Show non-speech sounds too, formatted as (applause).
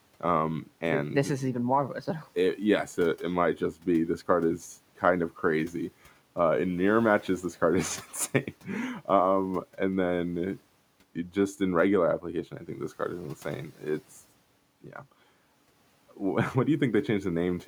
Um, and this is even more It, yes, it, it, might just be. This card is kind of crazy. Uh, in mirror matches, this card (laughs) is insane. Um, and then just in regular application, I think this card is insane. It's yeah. (laughs) what do you think they changed the name